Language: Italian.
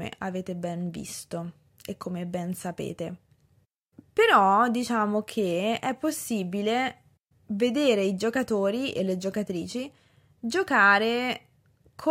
avete ben visto e come ben sapete. Però diciamo che è possibile vedere i giocatori e le giocatrici giocare con